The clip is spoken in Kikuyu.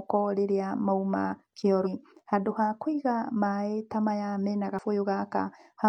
moko rĩrĩa mauma kĩoro-inĩ. Handũ ha kũiga maaĩ ta maya mena gabũyũ gaka hau